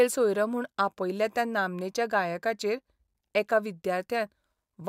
सोयरो म्हूण आपयल्ल्या त्या नामनेच्या गायकाचेर एका विद्यार्थ्यान